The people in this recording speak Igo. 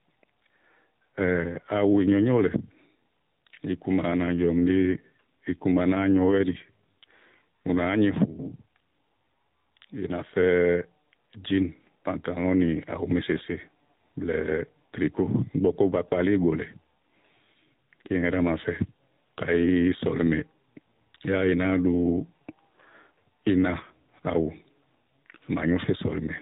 àwù ìnyo nyó lèe iku ma na jɔ̀ɔmi ɖí iku ma nàáa nyowɛ ɛ́ɖì ù nàá nyi fùùù, i na fɛ jìínì pàntàlɔ̃ɔ nì àwù màa èsèse blɛ̀ɛ trìkóò ígbɔké ówó ba kpalí ìgò lèe. kíni ɛɖí a ma fɛ kàyi sɔ̀lìmè, yá ì nàáa ɖu inaàwù à mà nyó fè sɔ̀lìmè